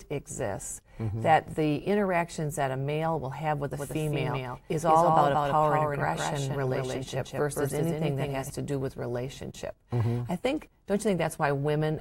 exists, mm-hmm. that the interactions that a male will have with a female is all about a power and aggression relationship versus anything that has to do with relationship. Mm-hmm. I think don't you think that's why women